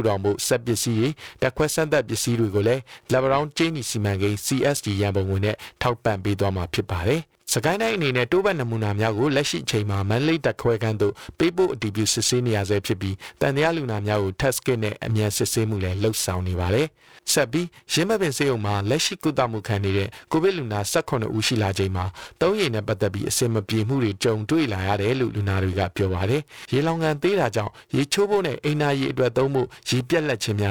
ထောင်မှုစက်ပစ္စည်းတွေတက်ခွဲစမ်းသပ်ပစ္စည်းတွေကိုလည်း Labrador ကျင်းနီစီမံကိန်း CSD ရန်ပုံငွေနဲ့ထောက်ပံ့ပေးသွားမှာဖြစ်ပါတယ်စကိုင်းတိုင်းအနေနဲ့တိုးပတ်နမူနာများကိုလက်ရှိအချိန်မှာမန်လေးတက်ခွဲကန်းသို့ပေးပို့အတည်ပြုစစ်ဆေးနေရဆဲဖြစ်ပြီးတန်တရားလူနာများကို test kit နဲ့အမြန်စစ်ဆေးမှုလည်းလှုပ်ဆောင်နေပါတယ်။ဆက်ပြီးရင်းမပင်စေုံမှာလက်ရှိကုသမှုခံနေတဲ့ကိုဗစ်လူနာ18ဦးရှိလာချိန်မှာသုံးရည်နဲ့ပတ်သက်ပြီးအဆင်မပြေမှုတွေကြုံတွေ့လာရတယ်လို့လူနာတွေကပြောပါတယ်။ရေလောင်ကန်သေးတာကြောင့်ရေချိုးဖို့နဲ့အိမ်နာရေအတွက်သုံးဖို့ရေပြက်လက်ခြင်းမျာ